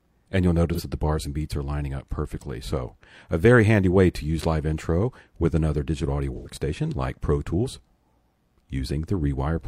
and you'll notice that the bars and beats are lining up perfectly. So a very handy way to use Live Intro with another digital audio workstation like Pro Tools using the Rewire